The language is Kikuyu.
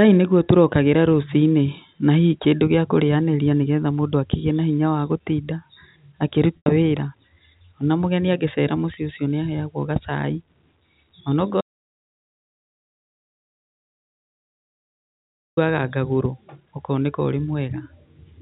Cai nĩguo tũrokagĩra rũci-inĩ na hihi kĩndũ gĩa kũrĩanĩria nĩ getha mũndũ akĩgĩe na hinya wa gũtinda akĩruta wĩra. O na mũgeni angĩ cera mũciĩ ũcio nĩ aheagwo gacai onakorwo ũkuaga ngagũro ũkoneka ũrĩ mwega.